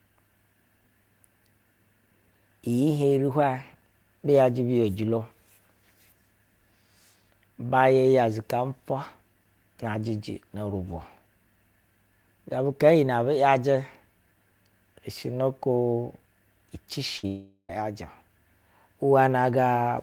iyi heri hwaigbu yajɛ bejilo bay a yi azhika unika umpwa na jɛjɛ nu rubwo, ga bu kaa iyi nɛ abu yajɛ boko ici shi yaga-o uwana ga